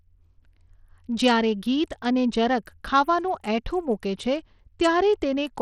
જ્યારે ગીધ અને જરખ ખાવાનું એઠું મૂકે છે, ત્યારે તેને